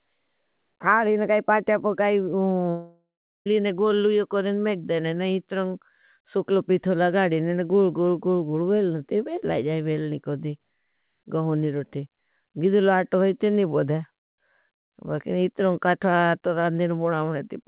थालीन काई पाठ्या पकाई लीने गूल लूयो करें मेंग देने। इतरंग सुखलो पिथो लगाडीने गूल गूल गूल वेलनी कोड़ी वेलनी कोड़ी वेलनी कोड़ी गहुनी रुटी। गिदला आटो है तेनी बोधे इतरंग काथा आटो रांदीन बनाओने थी।